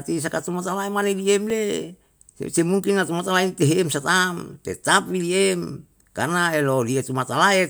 saka tumata laem le, seng mungkin tumata laim teheiyem sa tam tetap iliyem karna elo liye tumata lae,